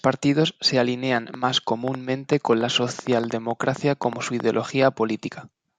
partidos se alinean más comúnmente con la socialdemocracia como su ideología política.